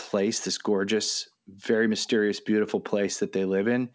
place, this gorgeous very mysterious, beautiful place that they live in.